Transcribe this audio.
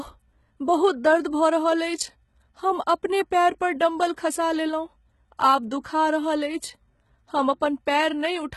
बहुत दर्द भऽ रहल अछि। हम अपने पैर पर डम्बल खसा लेलहुँ, आब दुखा रहल अछि। हम अपन पैर नहि उठा